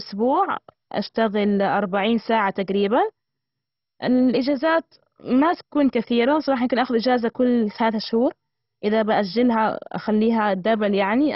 الأسبوع أشتغل اربعين ساعة تجريبا. الإجازات ما تكون كثيرة صراحة، ممكن أخذ إجازة كل ثلاثة شهور، إذا بأجلها أخليها دبل يعني